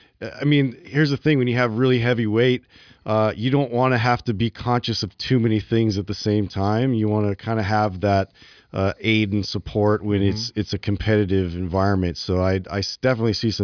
uh, I mean, here's the thing: when you have really heavy weight, uh, you don't want to have to be conscious of too many things at the same time. You want to kind of have that uh, aid and support when mm -hmm. it's it's a competitive environment. So I, I definitely see some